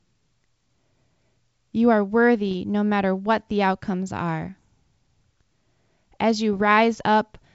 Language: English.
You are worthy no matter what the outcomes are. As you rise up